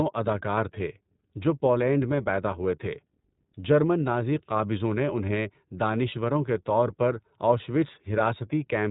اداکار تھے جو پولینڈ میں پیدا ہوئے تھے۔ جرمن نازی قابضوں نے انہیں دانشوروں کے طور پر آؤشوِٹس حراستی کیمپ